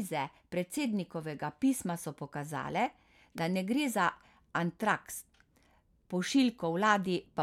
predsednikovega pisma so pokazale, da ne gre za antraks, pošiljko vladi